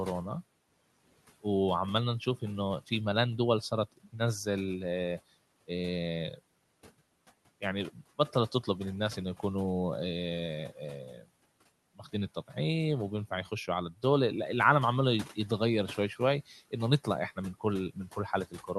الكورونا وعمالنا نشوف انه في ملان دول صارت تنزل آه، آه، يعني بطلت تطلب من الناس انه يكونوا آه، ماخدين التطعيم وبينفع يخشوا على الدولة العالم عماله يتغير شوي شوي انه نطلع احنا من كل من كل حالة الكورونا